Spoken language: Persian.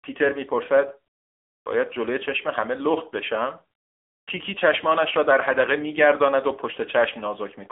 پیتر میپرسد باید جلوی چشم همه لخت بشم؟ کیکی چشمانش را در حدقه میگرداند و پشت چشم نازک می